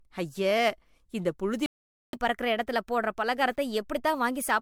அய்ய, இந்த புழுதி பறக்குற எடத்துல போடற பலகாரத்த எப்படித்தான் வாங்கி